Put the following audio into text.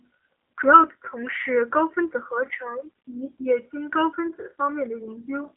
主要从事高分子合成及液晶高分子方面的研究